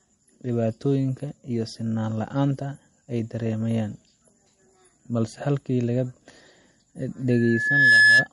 diwatoyinka iyo si nan laanta ay daramayan, blse hadlkan halki laga dagsani lahay